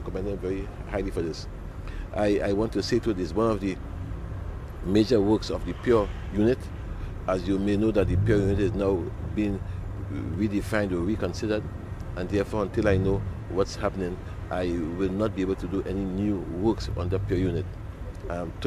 commend them very highly for this. I, I want to say to this one of the major works of the PURE unit. As you may know, that the PURE unit is now being redefined or reconsidered, and therefore, until I know what's happening, I will not be able to do any new works on the PURE unit um, to